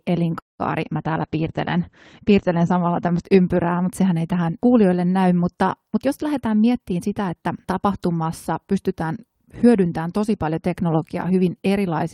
elinkaari. Mä täällä piirtelen, piirtelen samalla tämmöistä ympyrää, mutta sehän ei tähän kuulijoille näy. Mutta, mutta jos lähdetään miettimään sitä, että tapahtumassa pystytään hyödyntämään tosi paljon teknologiaa hyvin erilaisista